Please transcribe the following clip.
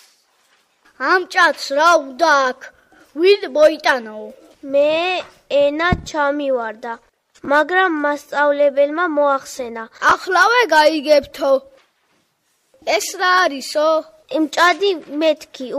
ამ ჭადს რა უნდა აქ? ვინ მოიტანაო? მე ენა ჩამივარდა, მაგრამ მასწავლებელმა მოახსენა. ახლავე გაიგებთო. ეს რა არისო? იმჭადი მეთქი,